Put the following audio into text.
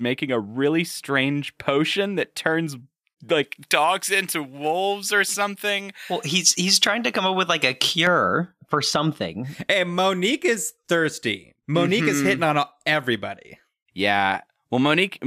making a really strange potion that turns like dogs into wolves or something. Well, he's he's trying to come up with like a cure for something. And Monique is thirsty. Monique mm-hmm. is hitting on everybody. Yeah. Well, Monique